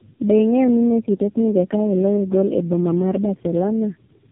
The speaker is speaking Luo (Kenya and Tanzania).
be ing'eyo ni Messi tetniga ka oloyo gol e boma mar Barcelona?